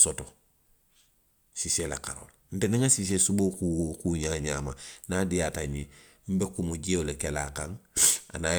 soto. siisee la karoo la. Nte niŋ nŋa siisee suboo kuu kuu ňaa ňaama. niŋ a diiyaata nňe. nbe kumu jio le kele a kaŋ. aniŋ a